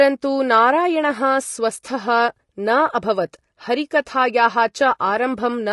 परन्तु नारायणः स्वस्थः न अभवत्, हरिकथायाः च आरम्भं